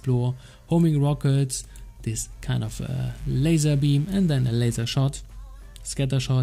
explore, homing rockets, this kind of uh, laser beam and then a laser shot, scatter shot,